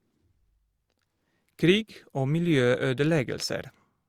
Krig og miljøødeleggelser.